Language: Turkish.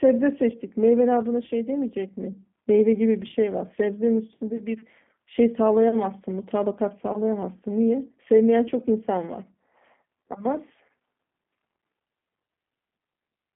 sebze seçtik. Meyveler buna şey demeyecek mi? Meyve gibi bir şey var. Sebzenin üstünde bir şey sağlayamazsın. Mutabakat sağlayamazsın. Niye? Sevmeyen çok insan var. Ama s-